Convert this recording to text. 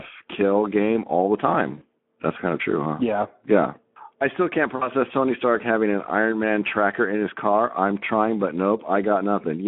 F. Kill game all the time. That's kind of true, huh? Yeah. Yeah. I still can't process Tony Stark having an Iron Man tracker in his car. I'm trying, but nope, I got nothing.